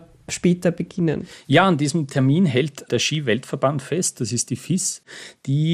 später beginnen. Ja, an diesem Termin hält der Skiweltverband fest, das ist die FIS, die